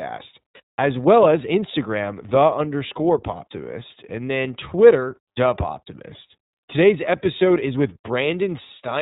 Podcast, as well as Instagram, the underscore Poptimist, and then Twitter, Dub Optimist. Today's episode is with Brandon Steiner,